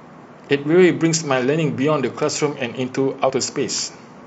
IT really brings my learning beyond the classroom and into outer space